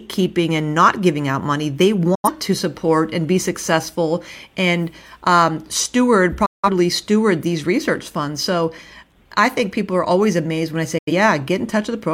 gatekeeping and not giving out money. They want to support and be successful and um, steward, properly steward these research funds. So I think people are always amazed when I say, "Yeah, get in touch with the